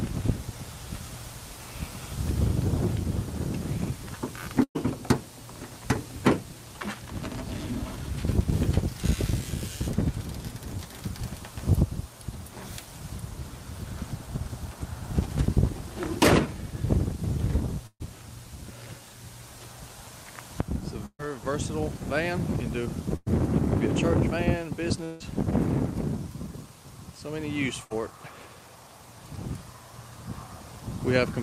very versatile van. You can do be a church van, business. So many use for it. We have